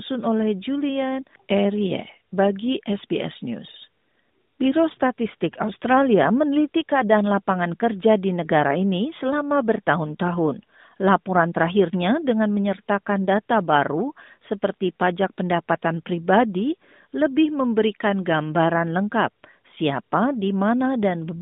disusun oleh Julian Erie bagi SBS News. Biro Statistik Australia meneliti keadaan lapangan kerja di negara ini selama bertahun-tahun. Laporan terakhirnya dengan menyertakan data baru seperti pajak pendapatan pribadi lebih memberikan gambaran lengkap siapa, di mana, dan